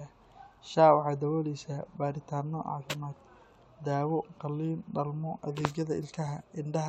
SHA waxay daboolaysaa baadhitaanno caafimaad, daawo, qalliin, dhalmo, adeegyada ilkaha, indhaha,